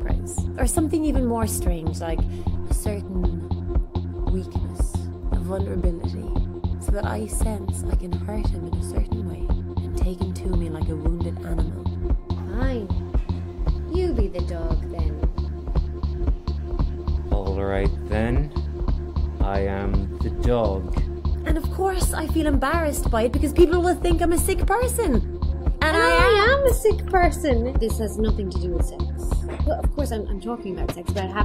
eyebrows or something even more strange like a certain vulnerability so that I sense I can hurt him in a certain way and take him to me like a wounded animal. Fine. You be the dog then. Alright then. I am the dog. And of course, I feel embarrassed by it because people will think I'm a sick person. And, and I, I am a sick person. This has nothing to do with sex. Well, Of course, I'm, I'm talking about sex, about